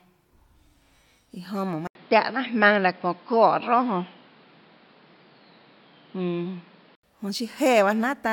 iã jonã manã tiáhã jnanà jmaønã laå çounã çoèarroz jonã mmm jonã siâ jeè jnanà tanâ